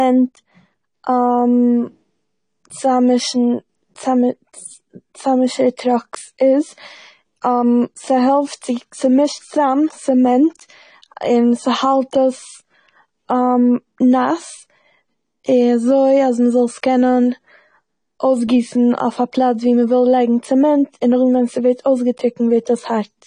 צעמענט צאממישן- צאמ- צ- צאממישער טראקס איז. ס'העלפט צו- ס'מישט צאם סעמענט און ס'האלט עס נ- נאס אי- אזוי אז מ'זאל עס קענען אויסגיסן אויף א פלאץ ווי מ'וויל לייגן צעמענט און נאכדעם ווען ס'ווערט אויסגעטריקנט ווערט עס הארט.